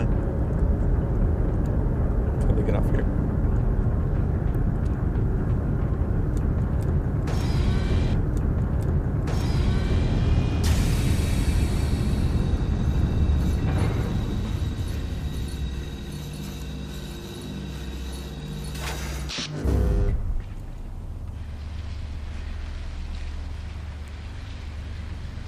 Probably get off here.